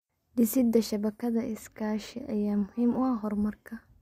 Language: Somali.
Dhisida shabakad iskaashi ayaa muhiim u ah horumarka.